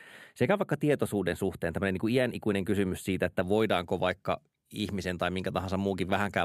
sekä vaikka tietoisuuden suhteen tämmöinen niin kuin iän ikuinen kysymys siitä, että voidaanko vaikka ihmisen tai minkä tahansa muukin vähänkään